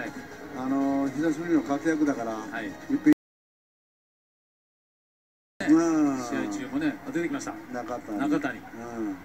い、あの久しぶりの活躍だから、はい、いっぺんね、うん、試合中もね、出てきました、中谷。中谷うんか